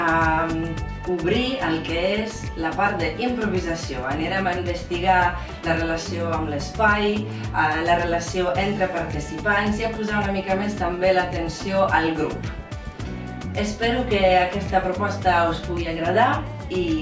cobrir el que és la part d'improvisació. Anirem a investigar la relació amb l'espai, eh, la relació entre participants i a posar una mica més també l'atenció al grup. Espero que aquesta proposta us pugui agradar